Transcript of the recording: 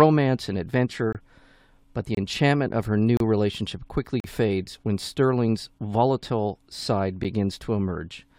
romance and adventure, but the enchantment of her new relationship quickly fades when Sterling's volatile side begins to emerge.